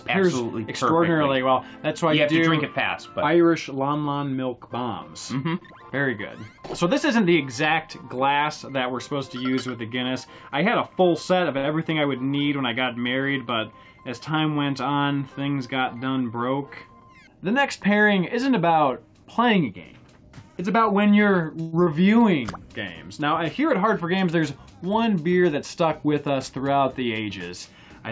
pairs absolutely extraordinarily perfectly. well. That's why you, you have to drink it fast. But Irish Lon milk bombs. Mm -hmm. Very good. So this isn't the exact glass that we're supposed to use with the Guinness. I had a full set of everything I would need when I got married, but as time went on, things got done broke. The next pairing isn't about playing a game. It's about when you're reviewing games. Now, here at Hard for Games, there's one beer that stuck with us throughout the ages. I